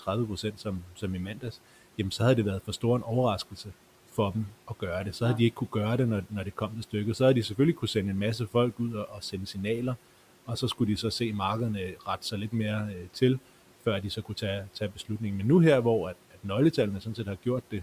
30 procent, som, som i mandags, jamen så havde det været for stor en overraskelse for dem at gøre det. Så havde ja. de ikke kunne gøre det, når, når det kom til stykket. Så havde de selvfølgelig kunne sende en masse folk ud og, og sende signaler, og så skulle de så se markederne rette sig lidt mere øh, til, før de så kunne tage, tage beslutningen. Men nu her, hvor at, at nøgletallene sådan set har gjort det